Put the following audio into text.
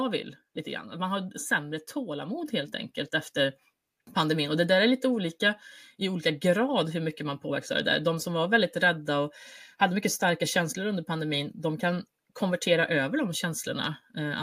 vill. lite grann. Man har sämre tålamod helt enkelt efter pandemin. Och det där är lite olika i olika grad hur mycket man påverkas av det där. De som var väldigt rädda och hade mycket starka känslor under pandemin, de kan konvertera över de känslorna, eh,